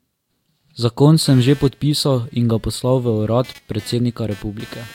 Zakon sem že podpisal in ga poslal v urad predsednika republike.